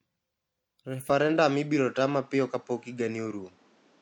Referendum ibiro taa mapiyo kapok igani orumo